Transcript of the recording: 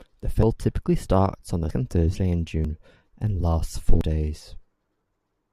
The festival typically starts on the second Thursday in June and lasts four days.